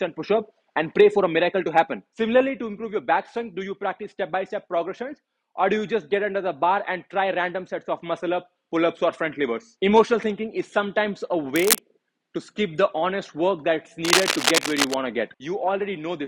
push up and pray for a miracle to happen? Similarly, to improve your back strength, do you practice step by step progressions? Or do you just get under the bar and try random sets of muscle up, pull ups, or front levers? Emotional thinking is sometimes a way to skip the honest work that's needed to get where you want to get. You already know this,